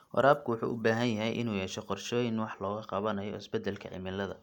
Waraabka wuxuu u baahan yahay inuu yeesho qorshooyin wax looga qabanayo isbeddelka cimilada.